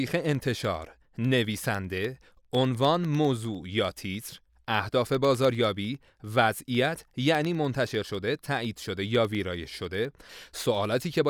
انتشار، نویسنده، عنوان، موضوع یا تیتر، اهداف بازاریابی، وضعیت یعنی منتشر شده، تایید شده یا ویرایش شده، سوالاتی که